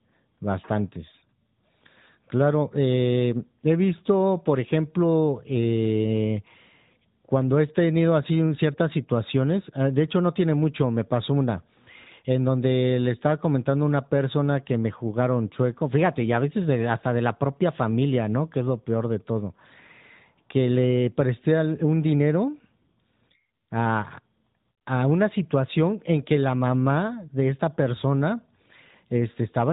bastantes. Claro, eh, he visto, por ejemplo, eh, cuando he tenido así un- ciertas situaciones, eh, de hecho no tiene mucho, me pasó una. en donde le estaba comentando a una persona que me jugaron chueco. Fíjate, y a veces de- hasta de la propia familia, ¿no? Que es lo peor de todo. Que le presté al- un dinero a, a una situación en que la mamá de esta persona este, estaba